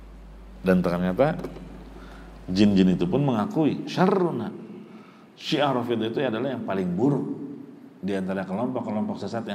Dan ternyata jin-jin itu pun mengakui syarruna. Syiah Rafidah itu adalah yang paling buruk di antara kelompok-kelompok sesat yang